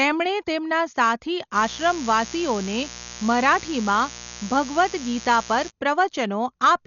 તેમણે તેમના સાથી આશ્રમવાસીઓને મરાઠીમાં ભગવદ ગીતા પર પ્રવચનો આપ્યાં.